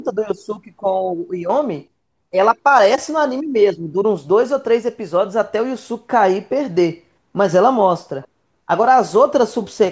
do Yusuke com o Yomi, ela aparece no anime mesmo. Dura uns dois ou três episódios até o Yusuke cair e perder. Mas ela mostra. Agora, as outras